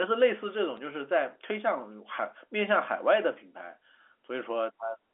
能是类似这种，就是在推向海，面向海外的品牌，所以说它